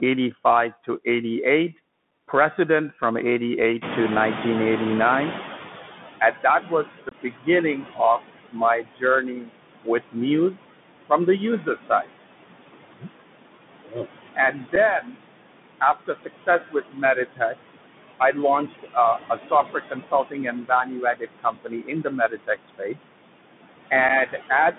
85 to 88, president from 88 to 1989. And that was the beginning of my journey with Muse from the user side. Mm-hmm. Wow. And then, after success with Meditech, I launched a, uh, a software consulting and value added company in the Meditech space. And as